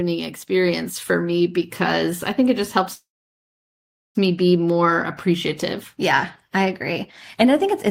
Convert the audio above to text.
opening experience for me because I think it just helps me be more appreciative. Yeah, I agree. And I think it's